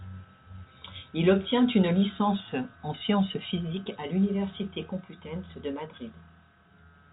Il obtient une licence en Sciences physiques à l'Université Complutense de Madrid.